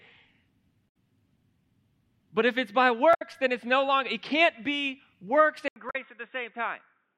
but if it's by works, then it's no longer, it can't be works and grace at the same time.